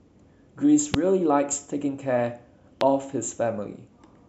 Greece really likes taking care of his family